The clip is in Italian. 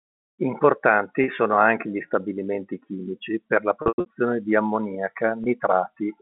Importanti sono anche gli stabilimenti chimici per la produzione di ammoniaca, nitrati